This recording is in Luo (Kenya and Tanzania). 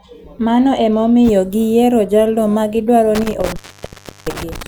Mano emomiyo giyiero jalno ma gidwaro